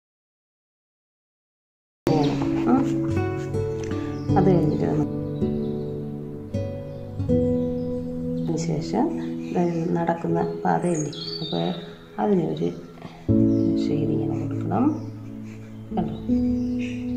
തന്നെയാണ് അത് കഴിഞ്ഞിട്ട് നമുക്ക് ശേഷം നടക്കുന്ന പാതയില്ലേ അപ്പോൾ അതിനൊരു ഷെയ്ഡ് ഇങ്ങനെ കൊടുക്കണം കണ്ടോ